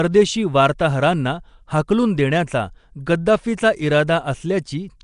परदेशी वार्ताहरांना हाकलून देण्याचा गद्दाफीचा इरादा असल्याची